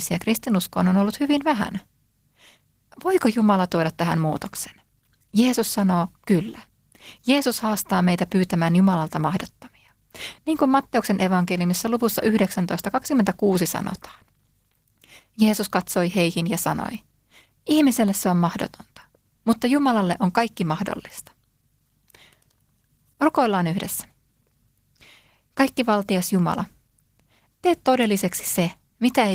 kristinuskoon on ollut hyvin vähän. Voiko Jumala tuoda tähän muutoksen? Jeesus sanoo kyllä. Jeesus haastaa meitä pyytämään Jumalalta mahdottomia. Niin kuin Matteuksen evankeliumissa luvussa 19.26 sanotaan. Jeesus katsoi heihin ja sanoi, ihmiselle se on mahdotonta, mutta Jumalalle on kaikki mahdollista. Rukoillaan yhdessä. Kaikki valtias Jumala, tee todelliseksi se, mitä ei